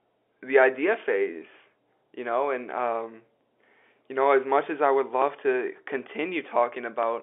the idea phase, you know, and um, you know, as much as I would love to continue talking about